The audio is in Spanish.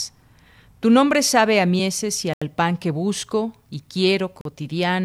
Tu nombre sabe a mieses y al pan que busco y quiero cotidiano